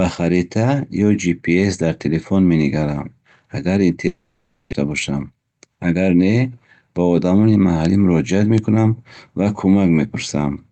Ба харита ё ҷи пи эс дар телефон менигарам, агар интернет дошта бошам. Агар не, ба одамони маҳаллӣ муроҷиат мекунам ва кӯмак мепурсам.